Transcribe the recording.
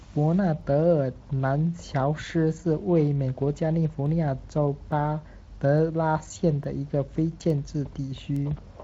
博纳德尔兰乔斯是位于美国加利福尼亚州马德拉县的一个非建制地区。